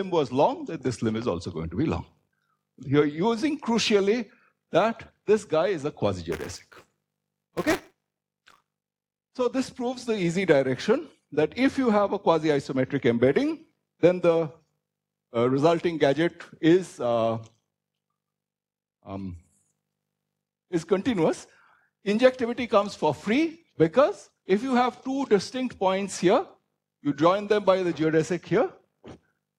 was long, then this limb is also going to be long. You're using crucially that this guy is a quasi-geodesic. Okay? So this proves the easy direction that if you have a quasi-isometric embedding, then the uh, resulting gadget is uh, um, is continuous. Injectivity comes for free because if you have two distinct points here, you join them by the geodesic here.